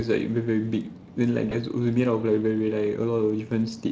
like very very big then like there's also made up like a lot of different states